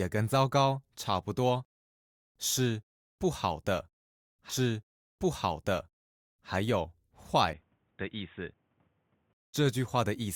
也跟糟糕差不多，是不好的，还有坏的意思。这句话的意